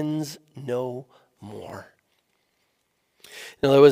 sins no more. You know, there was a